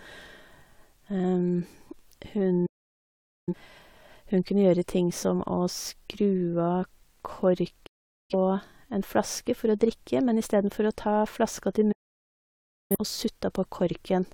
hun Hun kunne gjøre ting som å skru av korken en flaske for å drikke, men istedenfor å ta flaska til og sutta på korken.